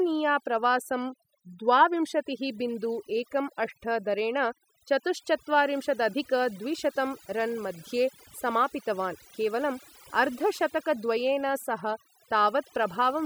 Oceania प्रवासं द्वाविंशतिः बिन्दु एकं अष्ट दरेण चतुश्चत्वारिंशदधिक द्विशतं रन् मध्ये समापितवान्, केवलं अर्धशतकद्वयेन सह, तावत् प्रभावं